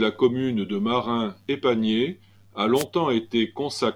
la commune de Marin-Epagnier a longtemps été consacrée